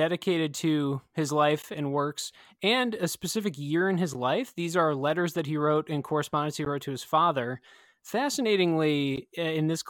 dedicated to his life and works, and a specific year in his life. These are letters that he wrote and correspondence he wrote to his father. Fascinatingly, in this